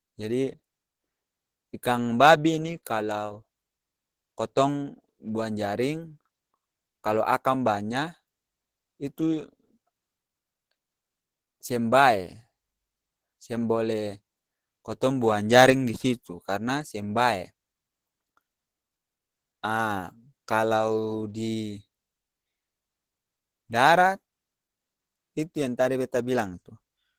Jadi, ikang babi ni kalau kotong buang jaring, kalo akang banya, itu seng bae. Seng boleh kotong buang jaring di situ, karna seng bae. A kalau di darat, itu yang tadi beta bilang tu.